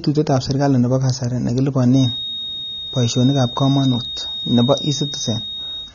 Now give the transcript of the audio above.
tetutiekab serkali nekilibanen boisionikab kamanut nebo e-citizen